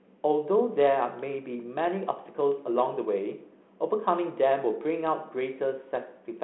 although there are may be many obstacles along the way overcoming them will bring out greater